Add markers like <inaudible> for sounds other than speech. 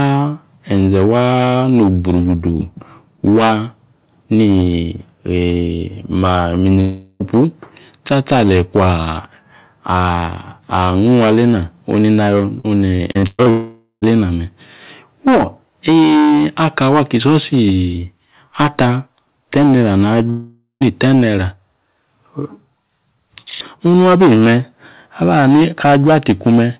enze̱ waa no. Gbruguduu waa ni <hesitation> mize̱nze̱ opupu tsatsa aleeyi kwa <hesitation> aghung alena onena ayo oni enze oyoyo alena me̱ fuo, <hesitation> aka awo aki siosi ata ten naira na jwa ni ten naira. <noise> onung abi me̱ aba hani ka jwa ata ikume